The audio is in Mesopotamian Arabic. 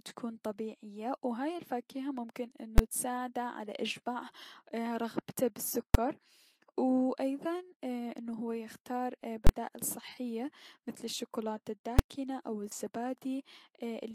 تكون طبيعية و هذي الفاكهة انو تساعده على اشباع رغبته بالسكر، و ايضا انه هو يختار بدائل صحية مثل الشوطكولاتة الداكنة او الزبادي، الي